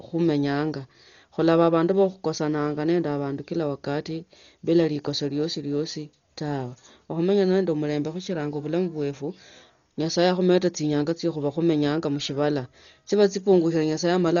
khumenyanga, khulava vandu va khukosananga nende avandu kila wakati bila likase lyosi lyosi tawe. Khumenya nende omulembe khu shiranga vulamu vwefu nyasaye akhumete tsinyanga tsya khuva khumenyanga khu shivala, tsiva tsipungushre nyasaye amala